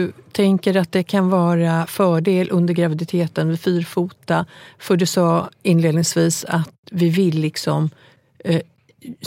tänker att det kan vara fördel under graviditeten vid fyrfota? För du sa inledningsvis att vi vill liksom eh,